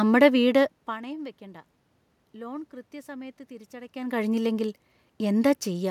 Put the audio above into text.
നമ്മടെ വീട് പണയം വെയ്ക്കണ്ട . ലോൺ കൃത്യസമയത്ത് തിരിച്ചടയ്ക്കാൻ കഴിഞ്ഞില്ലെങ്കിൽ എന്താ ചെയ്യാ?